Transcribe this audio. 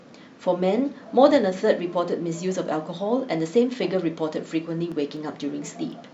for men more than a third reported misuse of alcohol and the same figure reported frequently waking up during sleep